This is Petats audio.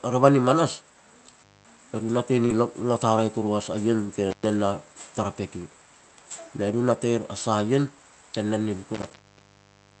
a evan ni manas, e ru natei ni ngot haraeh kuru has a ien te nen na tara peki. Ne ru natei er a sah ien te nen ni bakun